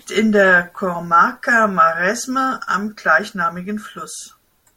in der Comarca Maresme am gleichnamigen Fluss.